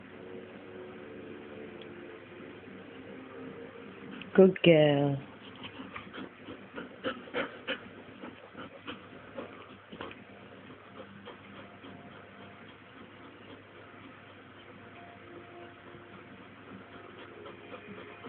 Good girl.